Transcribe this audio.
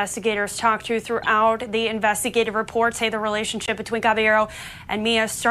investigators talked to throughout the investigative report say the relationship between Caballero and Miya started